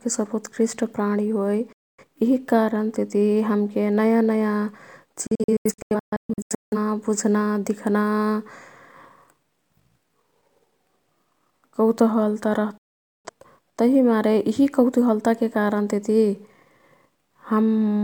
सर्वोतकृष्ट प्राणी होई। यिहिक कारनतिती नयाँ नयाँ चिजके बारेमे जन्ना, बुझ्ना, दिख्ना कौतुहल्ता रह्ता। तभिमारे यिही कौतुहल्ताके कारनतिती हम्मर